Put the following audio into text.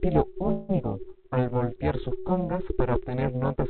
estilo único al voltear sus congas para obtener notas